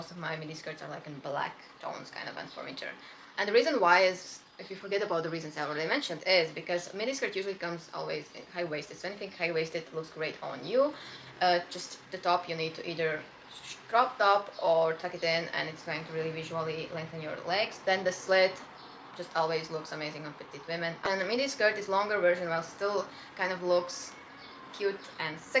most of my mini skirts are like in black tones kind of and for winter and the reason why is if you forget about the reasons I already mentioned is because mini skirt usually comes always high-waisted so anything high-waisted looks great on you uh, just the top you need to either Cropped up or tuck it in and it's going to really visually lengthen your legs then the slit just always looks amazing on petite women and the midi skirt is longer version while still kind of looks cute and